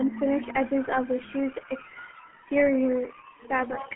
unfinished edges of the shoe's exterior fabric.